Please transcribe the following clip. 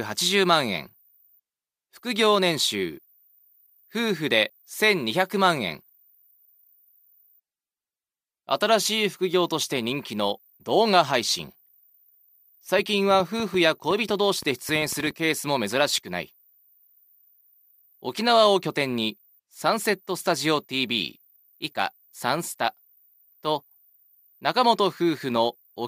万円副業年収夫婦で1200万円新しい副業として人気の動画配信最近は夫婦や恋人同士で出演するケースも珍しくない沖縄を拠点にサンセットスタジオ TV 以下サンスタと中本夫婦の